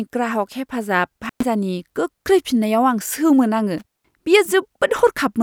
ग्राहक हेफाजाब हान्जानि गोख्रै फिननायाव आं सोमोनाङो। बेयो जोबोद हरखाबमोन!